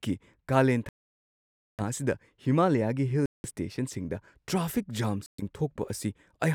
ꯀꯥꯂꯦꯟꯊꯥ ꯑꯁꯤ ꯍꯤꯃꯥꯂꯌꯥꯒꯤ ꯍꯤꯜ ꯁ꯭ꯇꯦꯁꯟꯁꯤꯡꯗ ꯇ꯭ꯔꯥꯐꯤꯛ ꯖꯥꯝꯁꯤꯡ ꯊꯣꯛꯄ ꯑꯁꯤꯗ